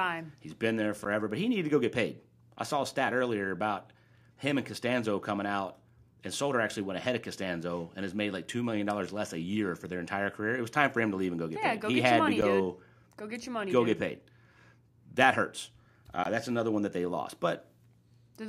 time. He's been there forever, but he needed to go get paid. I saw a stat earlier about him and Castonzo coming out, and Solder actually went ahead of Castonzo and has made like $2 million less a year for their entire career. It was time for him to leave and go get yeah, paid. Go he get had your money, to go, dude. go get your money. Go dude. get paid. That hurts. Uh, that's another one that they lost. But they're